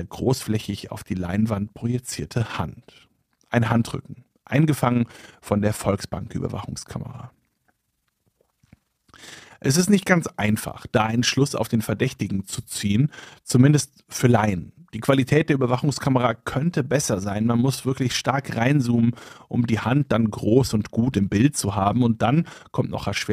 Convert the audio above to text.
großflächig auf die Leinwand projizierte Hand. Ein Handrücken, eingefangen von der Volksbanküberwachungskamera. überwachungskamera es ist nicht ganz einfach, da einen Schluss auf den Verdächtigen zu ziehen, zumindest für Laien. Die Qualität der Überwachungskamera könnte besser sein. Man muss wirklich stark reinzoomen, um die Hand dann groß und gut im Bild zu haben. Und dann kommt noch erschwerend